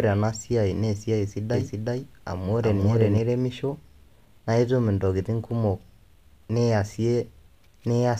ore ena siai nee esiai sidai amu ore ninye teniremisho nae itum ntokitin kumok niasie niasie